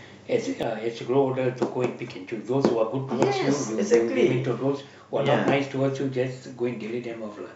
is grow older to go and pick and choose those who are good towards you you you remain to who are not nice towards you just go and delete them off lah